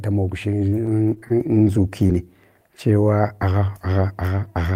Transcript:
da mogchin an dʒukine, chewa agha,